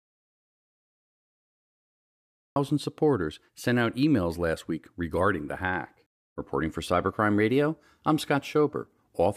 supporters, sent out emails last week regarding the hack. Reporting for Cybercrime Radio, I'm Scott Schober, author